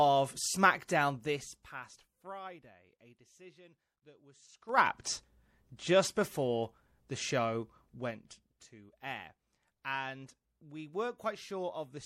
of SmackDown this past Friday, a decision that was scrapped just before the show went to air. And we weren't quite sure of the